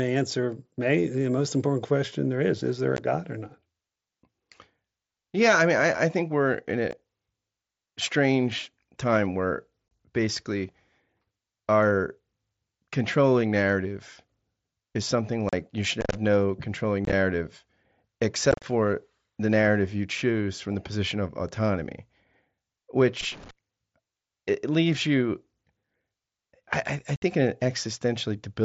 to answer may, the most important question there is is there a God or not? Yeah, I mean, I, I think we're in a strange time where basically our controlling narrative is something like you should have no controlling narrative except for the narrative you choose from the position of autonomy, which it leaves you I, I think in an existentially